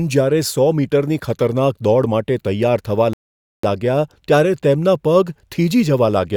જ્યારે સો મીટરની ખતરનાક દોડ માટે તૈયાર થવા લાગ્યા, ત્યારે તેમના પગ થીજી જવા લાગ્યા.